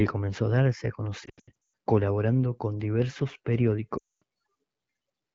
comenzó a darse a conocer colaborando con diversos periódico.